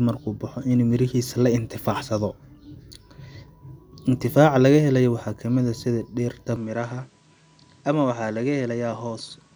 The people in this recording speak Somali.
marka uu baxo in mirahiisa la intifaac sado .Intifaaca laga helayo waxaa kamid ah sida dhirta, miraha, ama waxaa laga helayaaa hoos